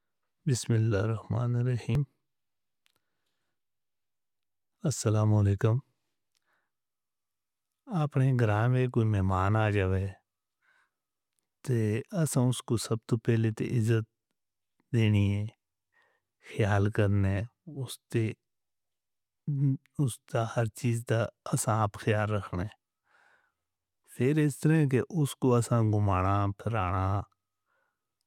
بسم اللہ الرحمن الرحیم السلام علیکم! جے آپݨے پندھریں/مہمان گرامے آوے تاں اساں اونکوں سبھ توں پہلے عزت تے پیار ݙیوݨے آں۔ اوندا ہر پاسے دا خیال رکھݨا اساں اپݨا فرض سمجھدے آں۔ فیر ایں طرح کہ اونکوں گھمائیں پھر آنا